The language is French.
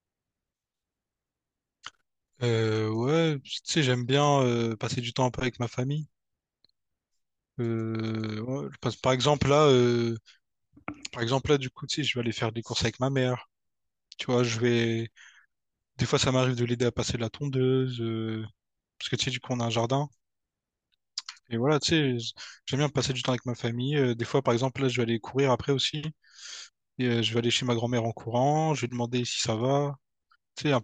Euh, ouais, tu sais, j'aime bien euh, passer du temps un peu avec ma famille. Euh, ouais, parce- par exemple là, euh, par exemple là, du coup, tu sais, je vais aller faire des courses avec ma mère. Tu vois, je vais. Des fois, ça m'arrive de l'aider à passer la tondeuse, euh, parce que tu sais, du coup, on a un jardin. Et voilà, tu sais, j- j'aime bien passer du temps avec ma famille. Euh, des fois, par exemple, là, je vais aller courir après aussi. Et, euh, je vais aller chez ma grand-mère en courant. Je vais demander si ça va. Tu sais, un